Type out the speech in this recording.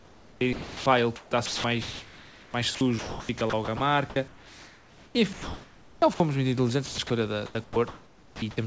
cair é em sofá, ele como está assim mais, mais sujo, fica logo a marca. Enfim, não fomos muito inteligentes na escolha da, da cor e temos